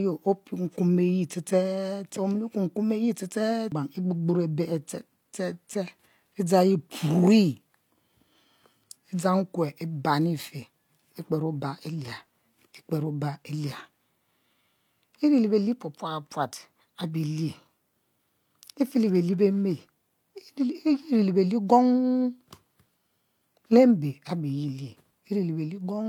Okuom kuom ste ste ste opurgbur eyi e'dzang eyi e'puri e'dzang nke ibari e'fe ekper oba e'lie iri a be lie pua pua puat abe e'lie e' fe le be lie beme iri le belie gong le mbe abe ye alie iri le belie